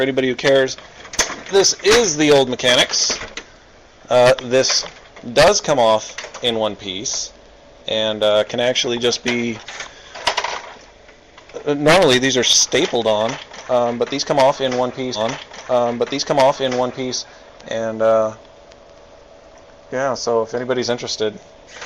anybody who cares, this is the old mechanics. Uh, this does come off in one piece and uh, can actually just be uh, normally these are stapled on um, but these come off in one piece and uh, yeah so if anybody's interested